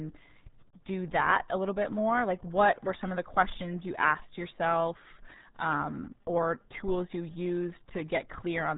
do that a little bit more? Like, what were some of the questions you asked yourself um, or tools you used to get clear on